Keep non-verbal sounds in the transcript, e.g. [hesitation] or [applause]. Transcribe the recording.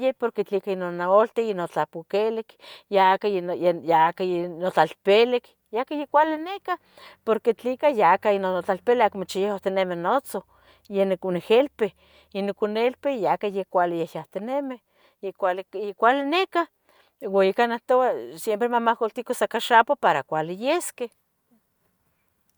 ¿tleca? porque yacah notlapelic, [hesitation] notlalpelic, yacah yacuali yahtinime, porqui ¿tlica? yacah notlalpelic acmo chiyautinimi notzon yoniconihilpeh, yonoconilpih yaca ya cuali yahtenemi, ya cuali necah uan canehtoua san mahcolticos ica xapoh para cuali yisqui.